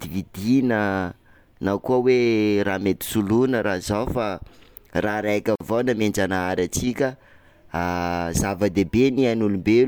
vidiana, na koa hoa raha mety soloina raha zao, raha raika avao nomenjanahary antsika zava-dehibe ny ain'olombelo,